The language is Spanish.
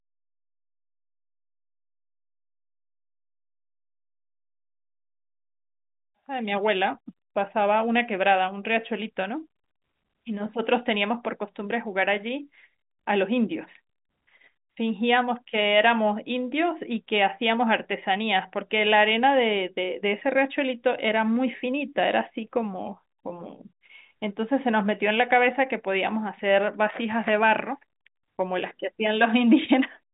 Mira, al lado de la, de la casa de mi abuela pasaba una quebrada, un riachuelito, ¿no? Y nosotros teníamos por costumbre jugar allí. a los indios. Fingíamos que éramos indios y que hacíamos artesanías, porque la arena de, de, de ese riachuelito era muy finita, era así como, como... Entonces se nos metió en la cabeza que podíamos hacer vasijas de barro, como las que hacían los indígenas.